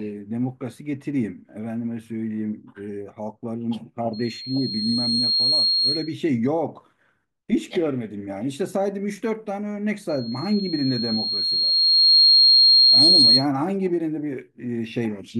demokrasi getireyim efendime söyleyeyim e, halkların kardeşliği bilmem ne falan böyle bir şey yok hiç görmedim yani işte saydım üç dört tane örnek saydım hangi birinde demokrasi var? Anladın mı? Yani hangi birinde bir e, şey var,